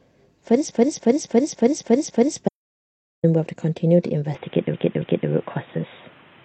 for this particular we have to continue to investigate the root causes